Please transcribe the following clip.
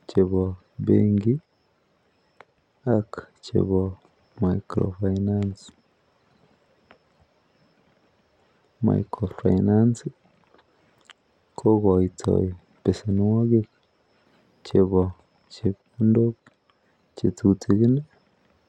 chebo benki ak chebo micro finance, micro finance ko koito besenwakik chebo chepkondok chetutikin,